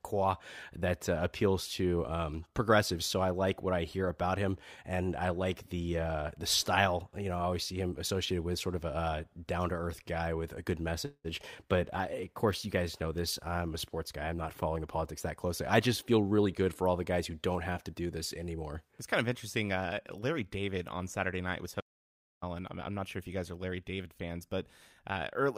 quoi that uh, appeals to um, progressives. So I like what I hear about him, and I like the uh, the style. You know, I always see him associated with sort of a down to earth guy with a good message. But I, of course, you guys know this. I'm a sports guy. I'm not following the politics that closely. I just feel really good for all the guys who don't have to do this anymore. It's kind of interesting. Uh, Larry David on Saturday night was SNL, and I'm, I'm not sure if you guys are Larry David fans, but uh, er-